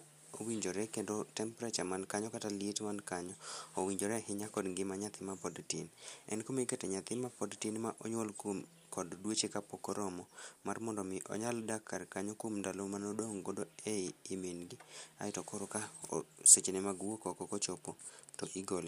owinjore kendo temperature man kanyo kata liet man kanyo owinjore ahinya kod ngima nyathi mapod tin. En kuma ikete nyathi mapod tin ma onyuol kuom, kod dweche kapok oromo mar mondo mi onyal dak kar kanyo kuom ndalo mane odong godo ei min gi aito koro ka seche ne mag wuok oko kochopo to igole